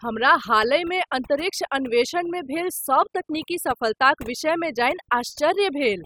हमरा हालहिमे अन्तरिक्ष अन्वेषणमे भेल सभ तकनीकी सफलताक विषयमे जानि आश्चर्य भेल।